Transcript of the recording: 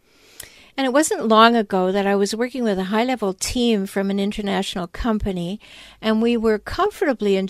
And it wasn't long ago that I was working with a high level team from an international company, and we were comfortably